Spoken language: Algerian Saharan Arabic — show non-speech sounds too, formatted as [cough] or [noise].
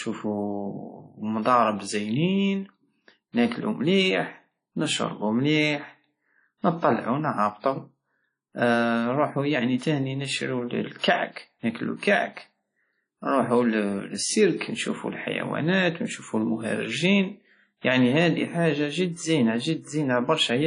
نشوف [hesitation] مدارب زينين ناكلو مليح نشربو مليح نطلعو نهبطو [hesitation] نروحو يعني تاني نشرو الكعك ناكلو الكعك نروحو لسيرك نشوفو الحيوانات نشوفو المهرجين نويس [hesitation] يعني هادي حاجة جيد زينة جيد زينة برشة